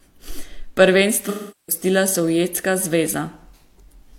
Prvenstvo gostila Sovjetska zveza.